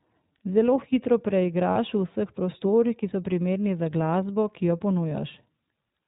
Zelo hitro preigraš v vseh prostorih, ki so primerni za glasbo, ki jo ponujaš.